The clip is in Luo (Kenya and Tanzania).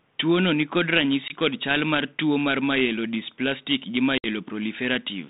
Tuono ni kod ranyisi kod chal ma tuo mar myelodysplastic gi myeloproliferative